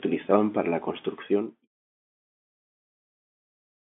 utilizaban para la construcción y posterior mantenimiento del rompeolas